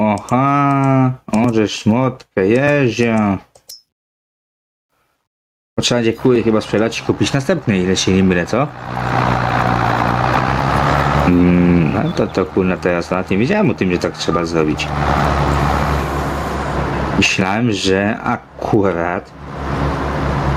oha, może młotkę, jezia. Trzeba będzie chyba sprzedać i kupić następne, ile się nie mylę, co? Mm, to, to kurna teraz nawet nie wiedziałem o tym, że tak trzeba zrobić. Myślałem, że akurat...